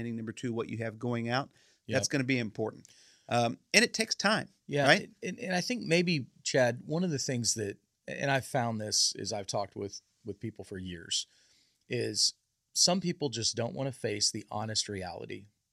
number 2 what you have going out Yep. That's going to be important. Um, and it takes time. Yeah. Right. And, and I think maybe, Chad, one of the things that, and I've found this is I've talked with with people for years, is some people just don't want to face the honest reality.